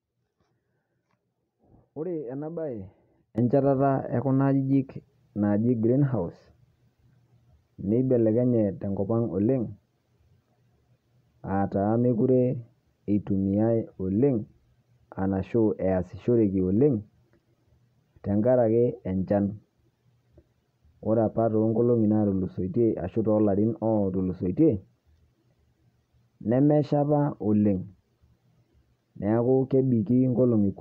Ore ena baye enchatata e kuna ajijik naaji greenhouse nibelekenye tenkop ang' oleng' a taa mekure itumiai oleng' arashu easishoreki oleng' tenkaraki enchan. Ore apa too nkolong'i natulusoitie ashu too larin otulusoitie nemesha apa oleng', neeku kebiki nkolong'i